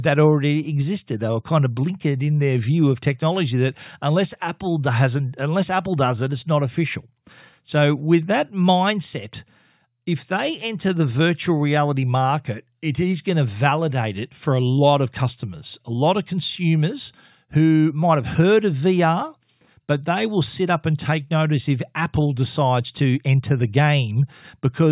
that already existed. They were kind of blinkered in their view of technology that unless Apple hasn't, unless Apple does it, it's not official. So with that mindset, if they enter the virtual reality market, it is going to validate it for a lot of customers, a lot of consumers who might have heard of VR, but they will sit up and take notice if Apple decides to enter the game because